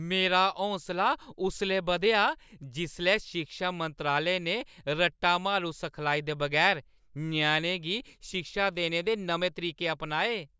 मेरा हौसला उसलै बधेआ जिसलै शिक्षा मंत्रालय ने रट्टा मारू सखलाई दे बगैर ञ्याणें गी शिक्षा देने दे नमें तरीके अपनाए।